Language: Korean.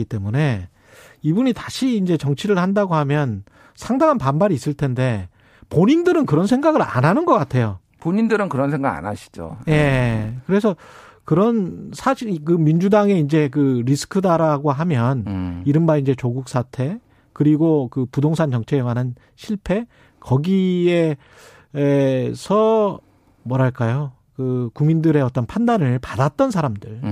때문에 이분이 다시 이제 정치를 한다고 하면 상당한 반발이 있을 텐데 본인들은 그런 생각을 안 하는 것 같아요. 본인들은 그런 생각 안 하시죠. 예. 네. 그래서 그런 사실 그 민주당의 이제 그 리스크다라고 하면 음. 이른바 이제 조국 사태 그리고 그 부동산 정책에 관한 실패 거기에서 뭐랄까요 그 국민들의 어떤 판단을 받았던 사람들